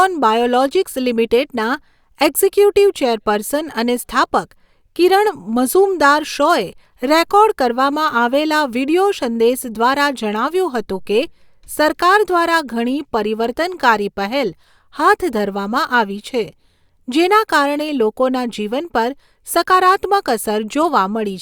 Biologics લિમિટેડના executive chairperson અને સ્થાપક કિરણ મઝુમદાર શૉએ રેકોર્ડ કરવામાં આવેલા વીડિયો સંદેશ દ્વારા જણાવ્યુંં હતું કે, સરકાર દ્વારા ઘણી પરિવર્તનકારી પહેલ હાથ ધરવામાં આવી છે, જેના કારણે લોકોના જીવન પર સકારાત્મક અસર જોવા મળી